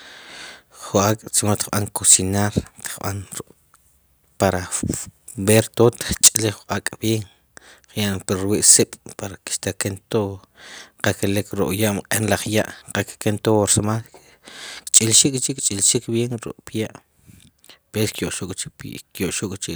ju ak' chimo xqb'an kocinar tqb'an ruk' para ver tod tqch'ilij wu ak' vien tqyan purwi sib' para ke xteken tod wu qakelik ruk'ya mq'en lasjya' qakeken tod wu rsmal kch'ilxikk'ch'i k'ch'ilk vien ruk' pya' ves kyoqchok k'ch'i kyoqchok k'chi